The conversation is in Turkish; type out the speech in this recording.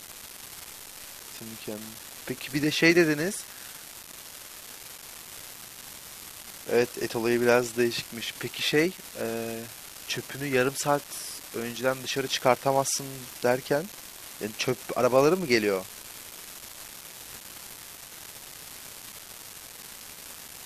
Etimi kendim. Peki bir de şey dediniz. Evet et olayı biraz değişikmiş. Peki şey eee, çöpünü yarım saat önceden dışarı çıkartamazsın derken yani çöp arabaları mı geliyor?